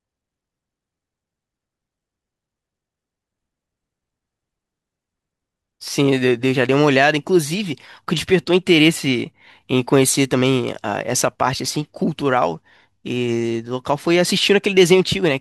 Sim, eu dei- eu já dei uma olhada. Inclusive, o que despertou interesse em conhecer também a- essa parte assim cultural e do local foi assistindo aquele desenho antigo, né?